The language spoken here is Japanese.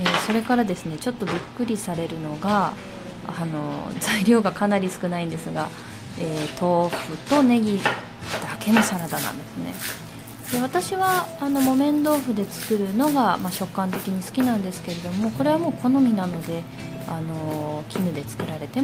えー、それからですねちょっとびっくりされるのがあの材料がかなり少ないんですが、えー、豆腐とネギだけのサラダなんですねで私はあの木綿豆腐で作るのが、まあ、食感的に好きなんですけれどもこれはもう好みなので、あの絹で作られて